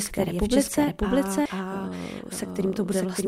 který je v České republice a e, se kterým to bude vlastně